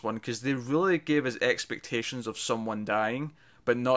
one because they really gave us expectations of someone dying, but not